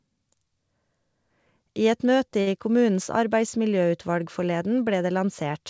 I et møte i kommunens arbeidsmiljøutvalg forleden ble det lansert.